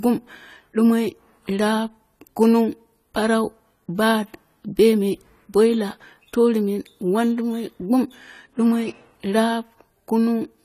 gum. Dumoi, rap, kunung, parau, bat, bemei, boila torumen, wandumoi, gum. Dumoi, rap, kunung,